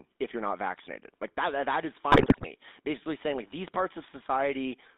if you're not vaccinated. Like that, that is fine with me. Basically saying like these parts of society